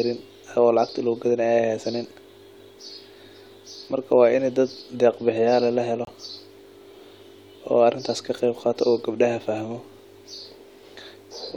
karin mise lacagti lagugadanay ay haysanin, marka wa in deq bixiyal eh lahelo oo gebdahas fahmo ,